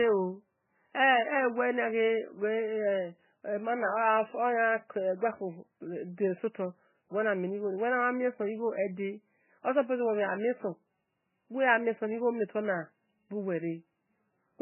delo ewe ghe manner oyanke gua khun desotor osuppose nuwe mien sun uwe